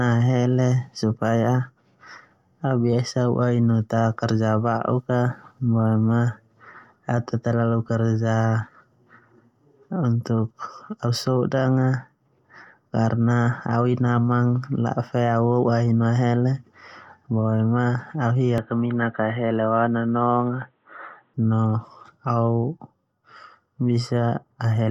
ahele supaya au bisa u'a inu ta kerja ba'uk a boema ah ta talalu kereja untuk au sodang a karna au ina amang fe au u'a ini ahele no au akaminak ahele no au nanong no au bisa ahel